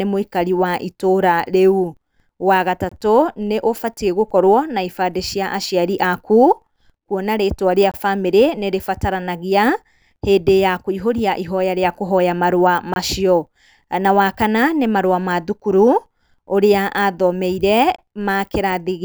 nĩ mũikari wa itũra rĩu, wa gatatũ nĩ ũbatiĩ gũkorwo na ibandĩ cia aku kuona rĩtwa rĩa bamĩrĩ nĩ rĩbataranagia, hĩndĩ ya kũihũria ihoya rĩa kũihũria mahoya macio, na wakana nĩ marua ma thukuru, ũrĩa athomeire ma kĩrathi